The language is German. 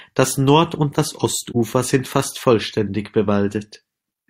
das Nord- und das Ostufer sind fast vollständig bewaldet.